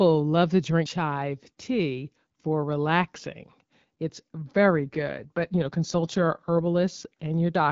love to drink chai tea for relaxing. It's very good, but you know, consult your herbalist and your